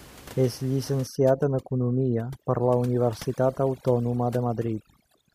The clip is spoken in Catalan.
És llicenciat en economia per la Universitat Autònoma de Madrid.